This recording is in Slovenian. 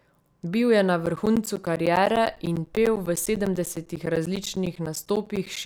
Bil je na vrhuncu kariere in pel v sedemdesetih različnih nastopih